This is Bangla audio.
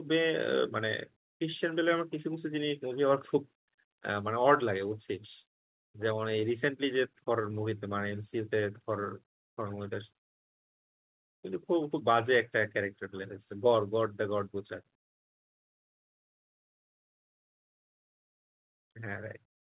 বে আহ, মানে ক্রিশ্চিয়ান বেলের আমার কিছু কিছু জিনিস মুভি আমার খুব আহ, মানে অড লাগে বুঝছিস যেমন এই রিসেন্টলি যে থর মুভিতে মানে এমসিইউতে থর কিন্তু খুব খুব বাজে একটা ক্যারেক্টার প্লে হয়েছে গড গড দ্য গড বোঝায় হ্যাঁ রাইট